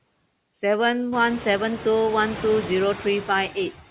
seven one seven two one two zero three five eight